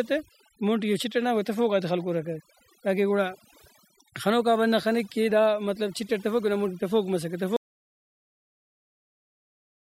تہ مون ٹی چٹ نا وا تفوکاتے خلکرکہ تاکہ گڑا خنوکا بندغ خنہ کہ دا مطلب چٹ ئٹ تفوک اونا مون ٹی تفوک مسکہ تفوک